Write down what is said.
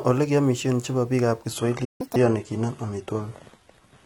olegiamishen chebo biikap kipswahilik cheiyoni kenem amitwogik